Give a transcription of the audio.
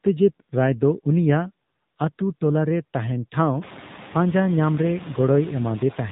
ᱥᱚᱛᱛᱚᱡᱤᱛ ᱨᱟᱭ ᱫᱚ ᱩᱱᱤᱭᱟᱜ ᱟᱛᱳᱼᱴᱚᱞᱟᱨᱮ ᱛᱟᱸᱦᱮᱱ ᱴᱷᱟᱣ ᱯᱟᱸᱡᱟ ᱧᱟᱢᱨᱮ ᱜᱚᱲᱚᱭ ᱮᱢᱟᱫᱮ ᱛᱟᱸᱦᱮᱫ